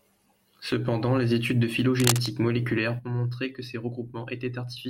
Cependant les études de phylogénétique moléculaire ont montré que ces regroupements étaient artificiels.